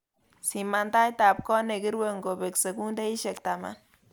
Siman taitab koot negirue ngobek sekundishek taman